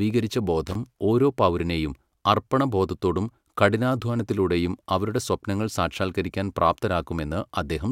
നവീകരിച്ച ബോധം ഓരോ പൗരനെയും അർപ്പണബോധത്തോടും കഠിനാധ്വാനത്തിലൂടെയും അവരുടെ സ്വപ്നങ്ങൾ സാക്ഷാത്കരിക്കാൻ പ്രാപ്തരാക്കും എന്ന് അദ്ദേഹം